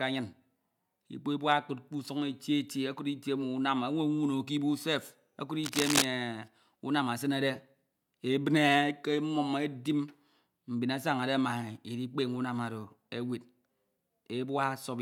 k'anyin ebua okud usun eti eti. okud etic emi unam onwonwono k'ibu sef. okud itie emi unam esimede ebine okomum edin. mbin asenade ma eidikpene unam oro ewid. ebua osop